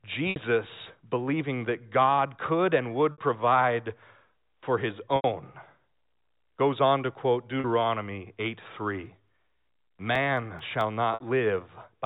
Jesus, believing that God could and would provide for his own, goes on to quote Deuteronomy 8 3 Man shall not live